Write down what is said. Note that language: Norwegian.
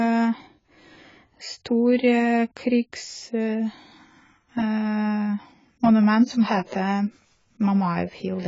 stor krigsmonument som heter Mamajev Hill